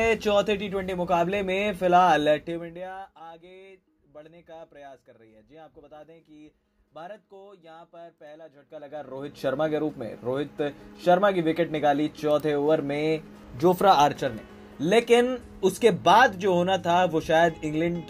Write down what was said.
रहे चौथे T twenty मुकाबले में फिलहाल टीम इंडिया आगे बढ़ने का प्रयास कर रही है जी हाँ, आपको बता दें कि भारत को यहां पर पहला झटका लगा रोहित शर्मा के रूप में रोहित शर्मा की विकेट निकाली चौथे ओवर में जोफ्रा आर्चर ने लेकिन उसके बाद जो होना था वो शायद इंग्लैंड